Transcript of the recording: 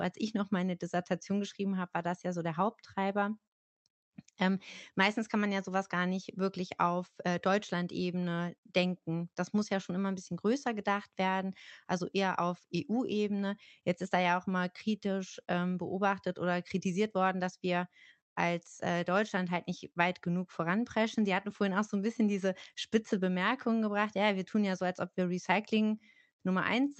als ich noch meine Dissertation geschrieben habe, war das ja so der Haupttreiber ähm, meistens kann man ja sowas gar nicht wirklich auf äh, Deutschland-Ebene denken. Das muss ja schon immer ein bisschen größer gedacht werden, also eher auf EU-Ebene. Jetzt ist da ja auch mal kritisch ähm, beobachtet oder kritisiert worden, dass wir als äh, Deutschland halt nicht weit genug voranpreschen. Sie hatten vorhin auch so ein bisschen diese spitze Bemerkung gebracht, ja, wir tun ja so, als ob wir Recycling Nummer eins